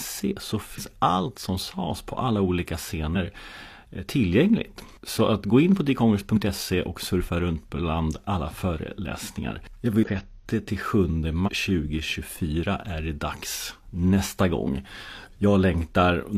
så finns allt som sades på alla olika scener Eh, tillgängligt. Så att gå in på decommerce.se och surfa runt bland alla föreläsningar. Jag vill 6 till 7 mars 2024 är det dags nästa gång. Jag längtar,